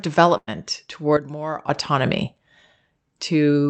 development toward more autonomy to